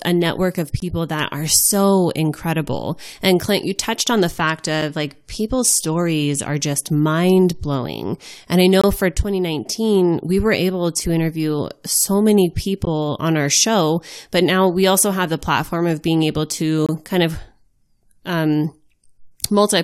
a network of people that are so incredible. And Clint, you touched on the fact of like people's stories are just mind blowing. And I know for 2019, we were able to interview so many people on our show, but now we also have the platform of being able to kind of um,